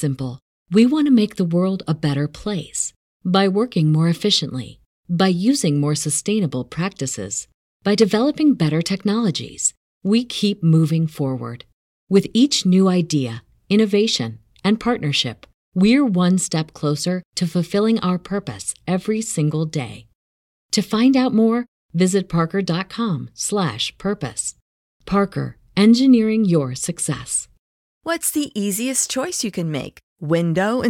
simple: we want to make the world a better place by working more efficiently, by using more sustainable practices, by developing better technologies. We keep moving forward with each new idea, innovation and partnership, we're one step closer to fulfilling our purpose every single day. To find out more, visit parker.com/purpose. Parker, engineering your success. What's the easiest choice you can make? Window